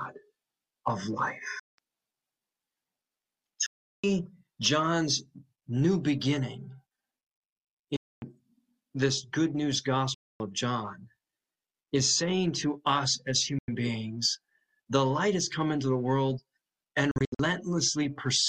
of life me, John's new beginning in this good news gospel of John is saying to us as human beings, the light has come into the world and relentlessly pursues